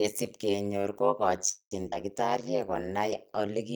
Ngesip kenyor kogachin Takitariek konai alegi